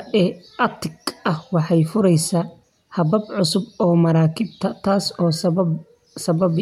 ee Arctic waxay furaysaa habab cusub oo maraakiibta, taas oo sababi